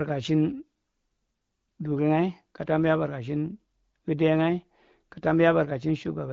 baarga chin ɗuri’ ngyae, ka tambiya barga chin shugabanin